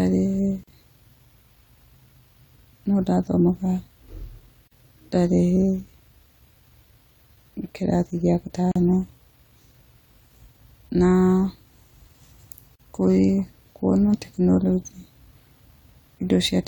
ndarĩ, no ndathomaga, ndarĩ kĩrathi gĩa gatano, na kwona tekinoronjĩ, indo cia